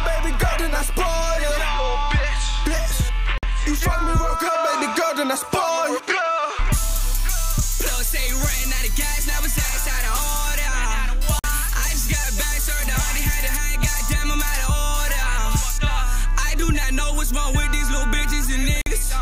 baby girl, then I spoil ya. Bitch, you fuck me real good, baby girl, then I spoil